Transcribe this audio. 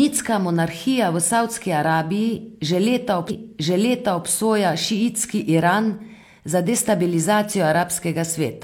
Sunitska monarhija v Savdski Arabiji že leta obsoja šiitski Iran za destabilizacijo arabskega sveta.